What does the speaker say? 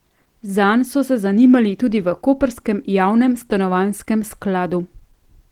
Zanj so se zanimali tudi v koprskem javnem stanovanjskem skladu.